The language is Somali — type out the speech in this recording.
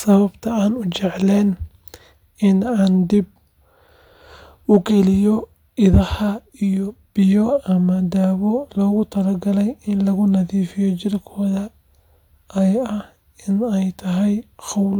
Sababta aanan u jeclayn in aan dib u geliyo idaha biyo ama daawo loogu talagalay in lagu nadiifiyo jirradooda ayaa ah in ay tahay hawl